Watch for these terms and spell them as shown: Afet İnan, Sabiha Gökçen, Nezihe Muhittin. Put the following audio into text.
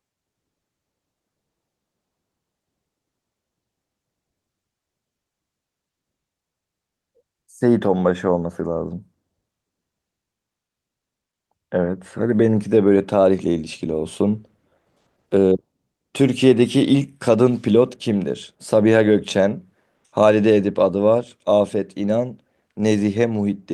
Seyit Onbaşı olması lazım. Evet hadi benimki de böyle tarihle ilişkili olsun. Ee, Türkiye'deki ilk kadın pilot kimdir? Sabiha Gökçen, Halide Edip Adıvar, Afet İnan, Nezihe Muhittin.